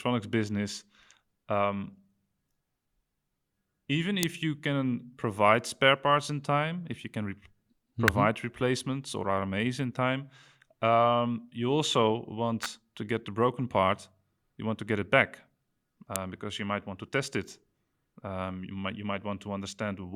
electronics business. Um, even if you can provide spare parts in time, if you can re- mm-hmm. provide replacements or RMAs in time, um, you also want to get the broken part, you want to get it back um, because you might want to test it. Um, you, might, you might want to understand